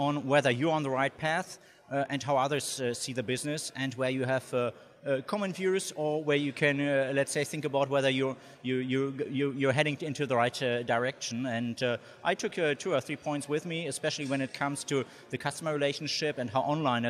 on whether you're on the right path uh, and how others uh, see the business and where you have uh, uh, common views or where you can, uh, let's say, think about whether you're, you, you, you, you're heading into the right direction. And I took two or three points with me, especially when it comes to the customer relationship and how onliners